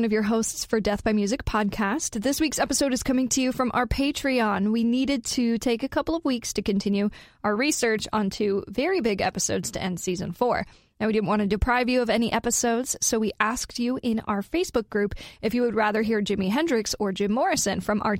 of your hosts for Death by Music podcast. This week's episode is coming to you from our Patreon. We needed to take a couple of weeks to continue our research on two very big episodes to end season four. Now, we didn't want to deprive you of any episodes, so we asked you in our Facebook group if you would rather hear Jimi Hendrix or Jim Morrison from our